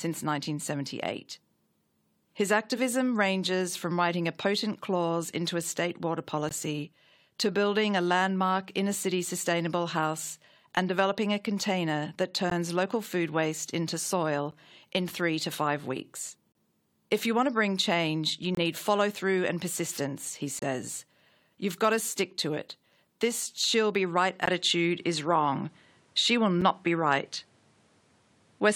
since 1978. His activism ranges from writing a potent clause into a state water policy to building a landmark inner city sustainable house and developing a container that turns local food waste into soil in three to five weeks. If you want to bring change, you need follow through and persistence, he says. You've got to stick to it. This she'll be right attitude is wrong. She will not be right. We're